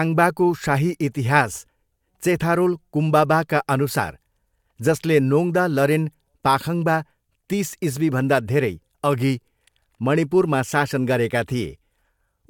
काङबाको शाही इतिहास चेथारोल कुम्बाबाका अनुसार, जसले नोङ्दा लेरेन पाखाङ्बा, तिस ईस्वीभन्दा धेरै अघि मणिपुरमा शासन गरेका थिए,